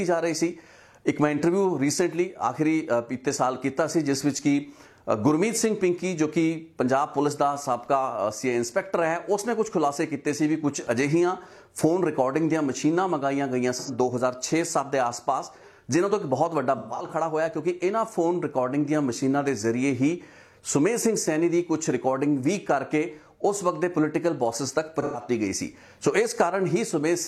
ਜਾ ਰਹੀ ਸੀ ਇੱਕ ਮੈਂ ਇੰਟਰਵਿਊ ਰੀਸੈਂਟਲੀ ਆਖਰੀ ਪਿਛਲੇ ਸਾਲ ਕੀਤਾ ਸੀ ਜਿਸ ਵਿੱਚ ਕਿ ਗੁਰਮੀਤ ਸਿੰਘ ਪਿੰਕੀ ਜੋ ਕਿ ਪੰਜਾਬ ਪੁਲਿਸ ਦਾ ਸਾਬਕਾ ਸੀਏ ਇਨਸਪੈਕਟਰ ਹੈ ਉਸਨੇ ਕੁਝ ਖੁਲਾਸੇ ਕੀਤੇ ਸੀ ਵੀ ਕੁਝ ਅਜਿਹੀਆਂ ਫੋਨ ਰਿਕਾਰਡਿੰਗ ਦੀਆਂ ਮਸ਼ੀਨਾਂ ਮੰਗਾਈਆਂ ਗਈਆਂ ਸਨ 2006-7 ਦੇ ਆਸ-ਪਾਸ ਜਿਨ੍ਹਾਂ ਤੋਂ ਇੱਕ ਬਹੁਤ ਵੱਡਾ ਬਵਾਲ ਖੜਾ ਹੋਇਆ ਕਿਉਂਕਿ ਇਹਨਾਂ ਫੋਨ ਰਿਕਾਰਡਿੰਗ ਦੀਆਂ ਮਸ਼ੀਨਾਂ ਦੇ ਜ਼ਰੀਏ ਹੀ ਸੁਮੇਸ਼ ਸਿੰਘ ਸੈਣੀ ਦੀ ਕੁਝ ਰਿਕਾਰਡਿੰਗ ਵੀ ਕਰਕੇ ਉਸ ਵਕਤ ਦੇ ਪੋਲਿਟੀਕਲ ਬੌਸਸ ਤੱਕ ਪਹੁੰਚਾਤੀ ਗਈ ਸੀ ਸੋ ਇਸ ਕਾਰਨ ਹੀ ਸੁਮੇਸ਼